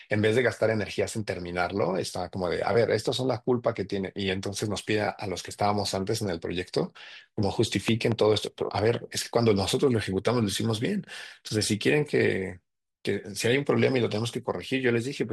en vez de gastar energías en terminarlo, está como de, a ver, estas son la culpa que tiene. Y entonces nos pide a los que estábamos antes en el proyecto, como justifiquen todo esto. Pero, a ver, es que cuando nosotros lo ejecutamos lo hicimos bien. Entonces, si quieren que, que si hay un problema y lo tenemos que corregir, yo les dije, pues